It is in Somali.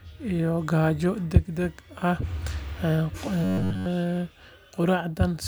gaajo degdeg ah quraacdan